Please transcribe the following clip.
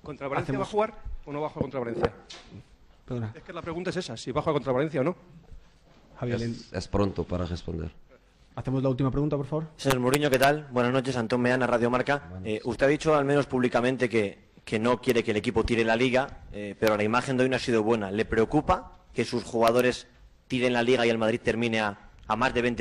¿Contra Valencia va a jugar o no va a jugar contra Valencia? Es que la pregunta es esa, si va a jugar contra Valencia o no. Javier, es, pronto para responder. Hacemos la última pregunta, por favor. Señor Mourinho, ¿qué tal? Buenas noches, Antón Meana, Radio Marca. Eh, usted ha dicho, al menos públicamente, que, que, no quiere que el equipo tire la liga, eh, pero la imagen de hoy no ha sido buena. ¿Le preocupa que sus jugadores tiren la liga y el Madrid termine a, a más de 20